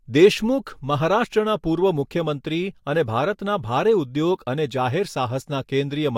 દેશમુખ મહારાષ્ટ્રના પૂર્વ મુખ્યમંત્રી અને ભારતના ભારે ઉદ્યોગ અને જાહેર સાહસના કેન્દ્રીય